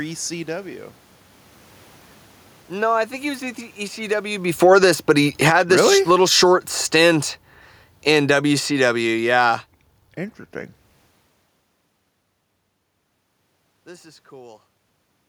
CW. No, I think he was ECW before this, but he had this really? little short stint in WCW. Yeah. Interesting. This is cool.